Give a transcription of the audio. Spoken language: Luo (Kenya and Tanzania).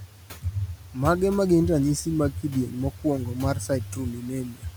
Mage magin ranyisi mag kidieny mokuongo mar Citrullinemia?